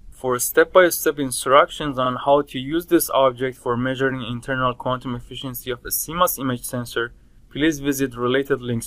for step-by-step -step instructions on how to use this object for measuring internal quantum efficiency of a CMOS image sensor, please visit related links